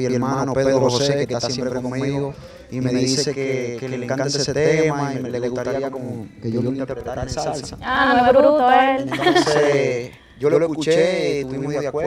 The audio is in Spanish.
y hermano Pedro José, que está siempre conmigo, y me dice que, le encanta ese tema y le gustaría como que yo lo interpretara en salsa. Ah, no es bruto él. Entonces... yo lo escuché, estuvimos de acuerdo